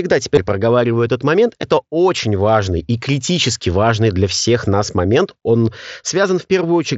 всегда теперь проговариваю этот момент. Это очень важный и критически важный для всех нас момент. Он связан в первую очередь